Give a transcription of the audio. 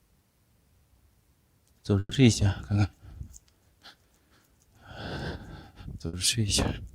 走着试一下，看看。走着睡一下。